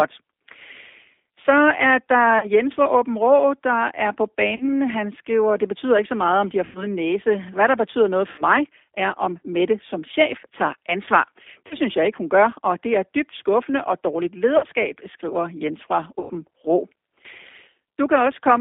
Så er der Jens for Åben Rå, der er på banen. Han skriver, det betyder ikke så meget, om de har en næse. Hvad der betyder noget mig, er om Mette som chef tager ansvar. synes jeg ikke, hun gør, og det er dybt skuffende og dårligt lederskab, skriver Jens fra Åben Rå. Du kan også komme